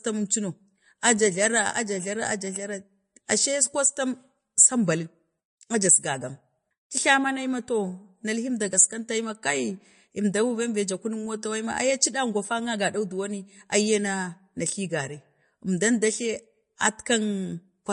custom cuno aja flara, aja flara aja flara, a shee custom samu balling, a jirgagam, nd gla man ai ma to nalhin jale gaskanta ai maka i əmtan bembe ja kuntk moto ma ai aci dangwa afang na gaɗau dowoni ai ye aiya na jti ii gari əmdan dou ta jle atkana